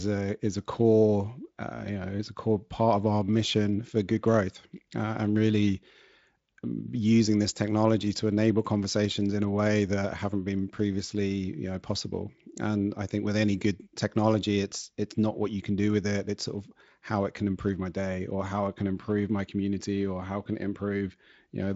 a is a core, uh, you know, is a core part of our mission for good growth, uh, and really using this technology to enable conversations in a way that haven't been previously you know possible and i think with any good technology it's it's not what you can do with it it's sort of how it can improve my day or how it can improve my community or how can it improve you know